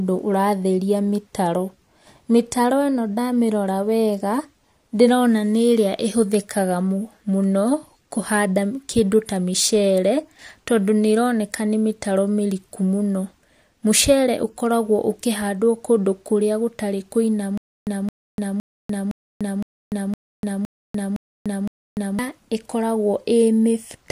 ũratherĩa mĩtaro mĩtaro ĩno damĩrora wega ndĩrona nĩ ĩrĩa ĩhũthĩkaga mũno kũhanda kĩdũ ta mũcere tondũ nĩronekana nĩ mĩtaro mĩrĩkũ mũno. Mũcere ũkoragwo ũkĩhandwo kũndũ kũrĩa gũtarĩ kũinamũ ikoragwo ĩ